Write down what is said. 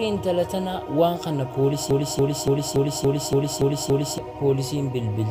intala tanaa waan kana poolisii poolisiin bilbiltee